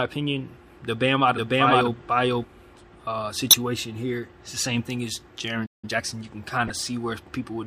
opinion, the Bam out of uh, situation here is the same thing as Jaren Jackson. You can kind of see where people would